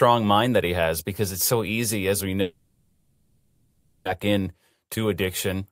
strong mind that he has because it's so easy, as we know, back in to addiction,